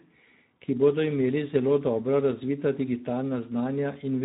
ki bodo imeli zelo dobro razvita digitalna znanja in